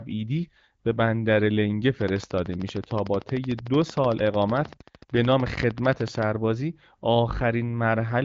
تبعیدی به بندر لنگه فرستاده میشه تا با طی دو سال اقامت به نام خدمت سربازی آخرین مرحله